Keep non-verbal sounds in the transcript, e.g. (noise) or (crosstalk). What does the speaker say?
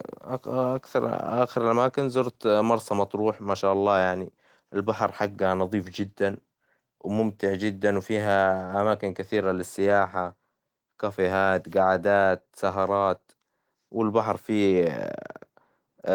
أكثر (hesitation) آخر الأماكن زرت مرس مطروح، ما شاء الله يعني البحر حقها نظيف جدا، وممتع جدا، وفيها (hesitation) أماكن كثيرة للسياحة: كافيات، قعدات، سهرات، والبحر (hesitation) فيه